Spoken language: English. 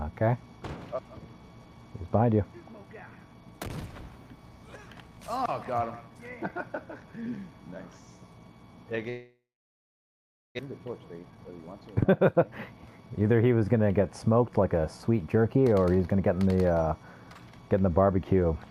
okay. Uh He's behind you. Oh, got him. nice. Yeah, Gage. a torch, Dave, whether you want to Either he was gonna get smoked like a sweet jerky, or he was gonna get in the uh, get in the barbecue,